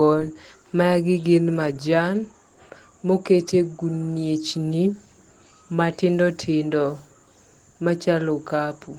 magi gin majan mokete guniechni matindo tindo machalo okapu.